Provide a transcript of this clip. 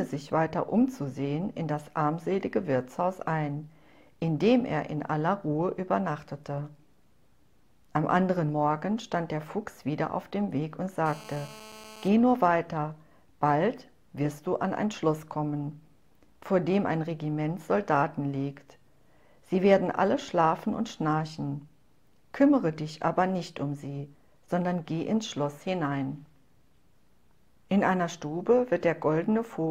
sich weiter umzusehen, in das armselige Wirtshaus ein, in dem er in aller Ruhe übernachtete. Am anderen Morgen stand der Fuchs wieder auf dem Weg und sagte, Geh nur weiter, bald wirst du an ein Schloss kommen, vor dem ein Regiment Soldaten liegt. Sie werden alle schlafen und schnarchen. Kümmere dich aber nicht um sie, sondern geh ins Schloss hinein. In einer Stube wird der goldene Vogel